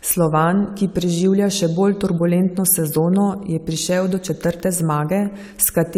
Slovan, ki preživlja še bolj turbulentno sezono, je prišel do četrte zmage, s